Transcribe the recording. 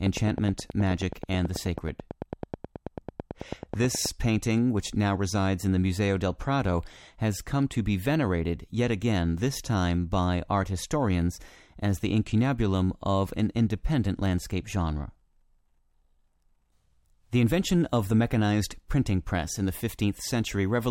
Enchantment, Magic, and the Sacred. This painting, which now resides in the Museo del Prado, has come to be venerated yet again, this time by art historians, as the incunabulum of an independent landscape genre. The invention of the mechanized printing press in the 15th century